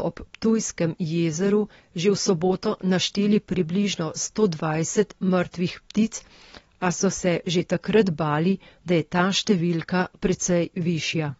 ob Ptujskem jezeru že v soboto našteli približno sto dvajset mrtvih ptic, a so se že takrat bali, da je ta številka precej višja.